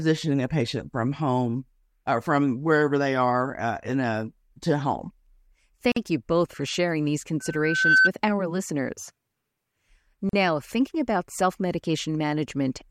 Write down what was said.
transitioning a patient from home or uh, from wherever they are uh, in a to home. Thank you both for sharing these considerations with our listeners. Now, thinking about self medication management